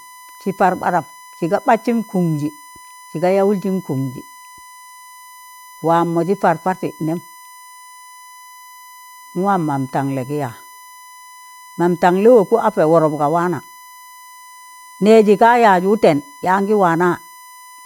sị par ɓadam, sịga badsịn kụmjị, sịga yawụljịm kụmjị, waam majị par parsi nẹm, n'waam mam tanlẹ gị yaa, mam tanlẹ wọkụ apẹ wọrọp ga waana, nẹjị ga yaaz wụtẹn yaan gị waana